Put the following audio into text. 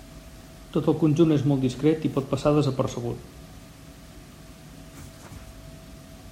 Tot el conjunt és molt discret i pot passar desapercebut.